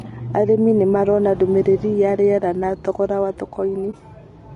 Arīmi nĩ marona ndũmĩrĩri ya rĩera na thogora thoko-inĩ